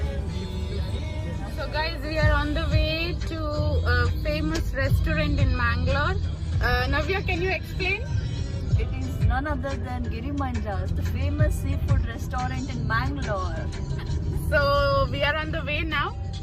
Navya, can you explain? It is none other than Girimanjas, the famous seafood restaurant in Mangalore. So we are on the way now.